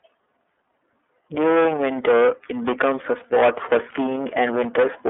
During winter it becomes a spot for skiing and winter